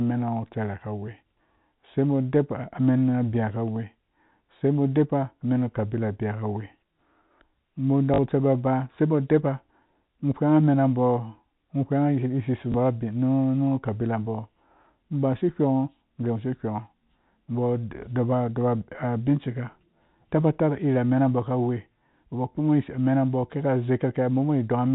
mena tseras kawe sei bo deba amena biya kawe sei bo. deba manu kabila biya kawe ngho nakutser ba ba ngho gwheengho a mena bo? Ngho gwheengho gee ngho si gwheengho bo deba binchika tabatar iri zei kerkee ba wubori dongmen